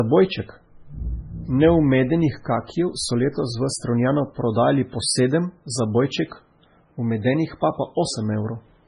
Zabojček neumedenih kakijev so letos v Strunjanu prodajali po sedem, zabojček umedenih pa po osem evrov.